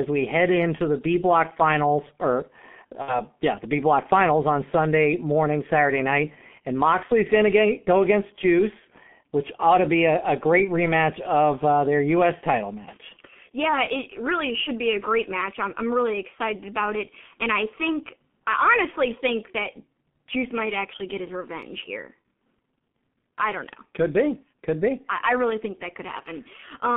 we head into the B Block Finals, or uh, yeah, the B Block Finals on Sunday morning, Saturday night. And Moxley's going to go against Juice, which ought to be a, a great rematch of uh, their U.S. title match. Yeah, it really should be a great match. I'm, I'm really excited about it. And I think, I honestly think that Juice might actually get his revenge here. I don't know. Could be. Could be. I, I really think that could happen.